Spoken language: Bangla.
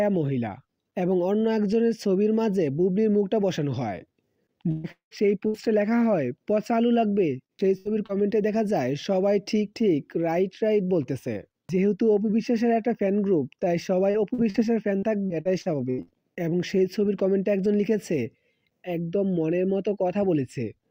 মহিলা এবং অন্য একজনের ছবির মাঝে বুবলির মুখটা বসানো হয় যেখানে সেই পোস্টে লেখা হয় পচা আলু লাগবে সেই ছবির কমেন্টে দেখা যায় সবাই ঠিক ঠিক রাইট রাইট বলতেছে যেহেতু অপবিশ্বাসের একটা ফ্যান গ্রুপ তাই সবাই অপবিশ্বাসের ফ্যান থাকবে এটাই স্বাভাবিক এবং সেই ছবির কমেন্টে একজন লিখেছে একদম মনের মতো কথা বলেছে